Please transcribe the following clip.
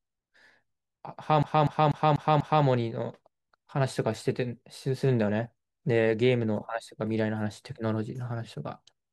あハーモニーの話とかしてて、しするんだよね。で、ゲームの話とか、未来の話、テクノロジーの話とか。